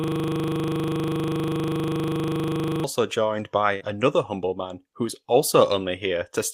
also joined by another humble man who's also only here to